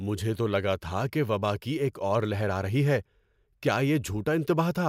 مجھے تو لگا تھا کہ وبا کی ایک اور لہر آ رہی ہے۔ کیا یہ جھوٹا انتباہ تھا؟